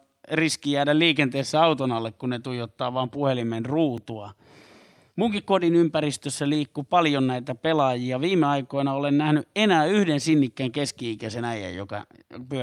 riski jäädä liikenteessä auton alle, kun ne tuijottaa vain puhelimen ruutua. Munkin kodin ympäristössä liikkuu paljon näitä pelaajia. Viime aikoina olen nähnyt enää yhden sinnikkään keski-ikäisen äijän, joka